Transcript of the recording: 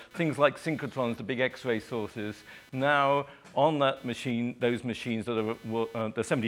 things like synchrotrons, the big X-ray sources, now on that machine, those machines that are, uh, 72